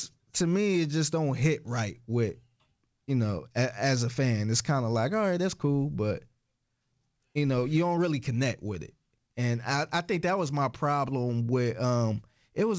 to me it just don't hit right with you know a, as a fan. It's kind of like all right, that's cool, but you know, you don't really connect with it. And I, I think that was my problem with um it was